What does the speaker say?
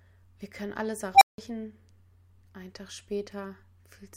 wir können alles erreichen. Ein Tag später fühlt